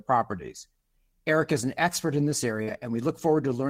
properties. Erik is an expert in this area, and we look forward to learning